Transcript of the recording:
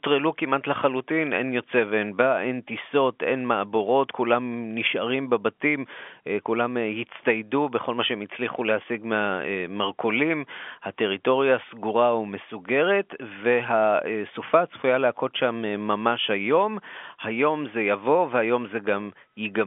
נוטרלו כמעט לחלוטין, אין יוצא ואין בא, אין טיסות, אין מעבורות, כולם נשארים בבתים, כולם הצטיידו בכל מה שהם הצליחו להשיג מהמרכולים, הטריטוריה סגורה ומסוגרת, והסופה צפויה להכות שם ממש היום. היום זה יבוא והיום זה גם ייגמר.